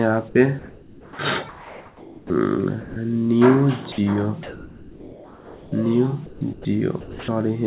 यहाँ पे new Jio new Jio sorry